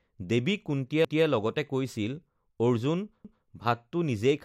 "দেৱী কুন্তীয়ে লগতে কৈছিল, ""অৰ্জুন, ভাতটো নিজেই